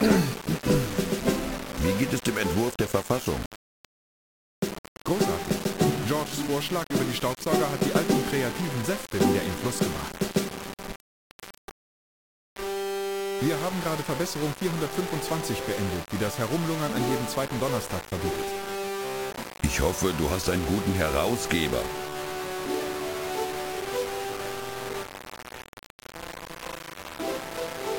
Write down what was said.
Wie geht es dem Entwurf der Verfassung? Großartig. Georges Vorschlag über die Staubsauger hat die alten kreativen Säfte wieder in Fluss gebracht. Wir haben gerade Verbesserung 425 beendet, die das Herumlungern an jedem zweiten Donnerstag verbietet. Ich hoffe, du hast einen guten Herausgeber.